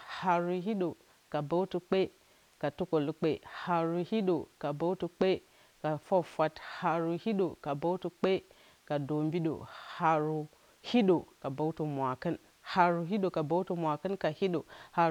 haru hiɗǝ ka bǝwtǝ kpe ka tukǝlukpe haru hiɗǝ ka bǝwtǝ kpe ka fwafwat haru hiɗǝ ka bǝwtǝ kpe ka dombidǝ haru hiɗǝ ka bǝwtǝ mwakɨn haru hiɗǝ ka bǝwtǝ mwakɨn ka hiɗǝ haru